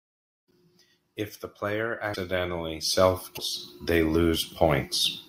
If the player accidentally self-kills, they lose points.